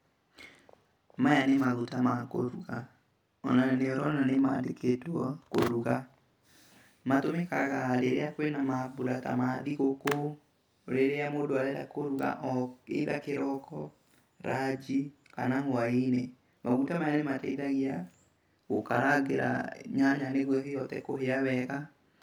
Maya nĩ maguta ma kũruga, ona nĩũrona nĩmandĩkĩtwo kũruga, matũmĩkaga ta rĩrĩa kwĩna mambura ta ma thigũkũ, rĩrĩa mũndũ arenda kũruga either kĩroko, ranji kana hwainĩ, maguta maya nĩmateithagia gũkarangĩra nyanya nĩgũo ihote kũhĩa wega,